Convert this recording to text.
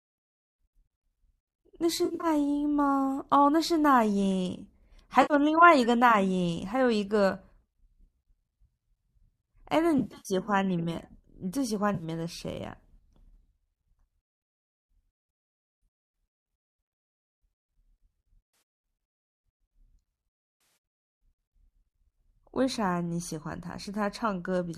那是那英吗？哦，那是那英，还另外一个那英，还有一个，哎，那你最喜欢里面，你最喜欢面的谁呀？为啥你喜欢他？是他唱歌比